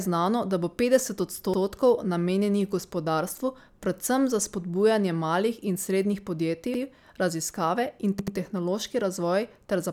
znano, da bo petdeset odstotkov namenjenih gospodarstvu, predvsem za spodbujanje malih in srednjih podjetij, raziskave in tehnološki razvoj ter